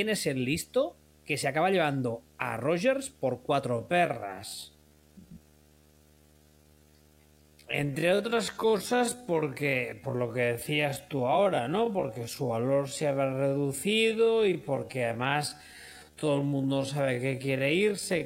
es el listo que se acaba llevando a Rogers por cuatro perras. Entre otras cosas, porque, por lo que decías tú ahora, ¿no? Porque su valor se habrá reducido y porque además todo el mundo sabe que quiere irse,